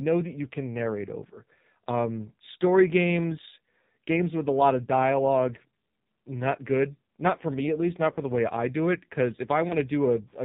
know that you can narrate over. Um, story games, games with a lot of dialogue, not good. Not for me at least, not for the way I do it. Because if I want to do a like